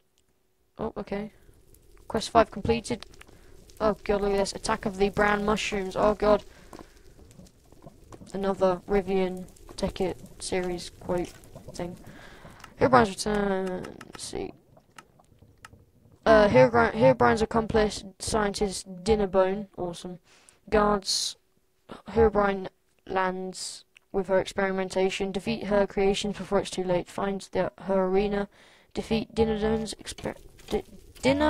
Oh, okay. Quest 5 completed. Oh god, look at this. Attack of the brown mushrooms. Oh god. Another Rivian ticket series quote thing. Brian's return. Let's see. Uh, Herobrine, Brian's accomplice, scientist Dinnerbone. Awesome. Guards. Brian lands with her experimentation, defeat her creations before it's too late, find the, her arena, defeat Dinnerbones exper- di- Dinner